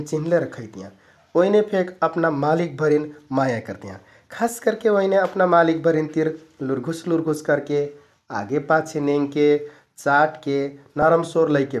चिन्हले रखैतियाँ, ओइने फेक अपना मालिकभरिन माया करतियाँ । खास करके ओइने अपना मालिकभरिन तिर लुरघुस, लुरघुस करके, आगे पाछे नेंगके, चाटके नरम स्वर लैके